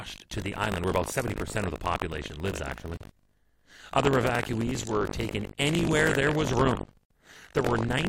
to the island, where about 70% of the population lives, actually. Other evacuees were taken anywhere there was room. There were